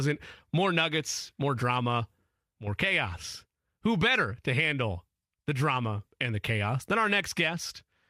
wasn't more nuggets, more drama, more chaos. Who better to handle the drama and the chaos than our next guest,